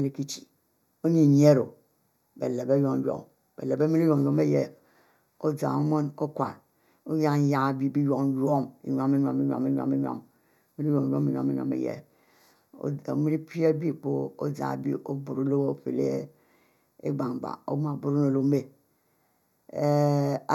leh kichie oyunyunru lep bie mumu lep mie lyiel yun-yun, ozan ome okunie oyin-yin bie inu-nue omile kpo ozan bie leh gnin-gnin oma biuro inu leh ome